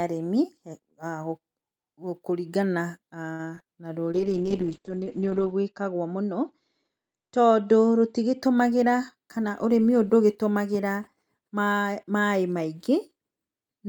arĩmi kũringana na rũrĩrĩ-inĩ ruitũ nĩ rwĩkagwo mũno tondũ rũtigĩtũmagĩra kana ũrĩmi ũyũ ndũtũmagĩra maĩ maingĩ,